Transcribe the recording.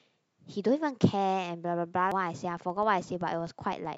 he don't even care and blah blah blah what I said I forgot what I said but it was quite like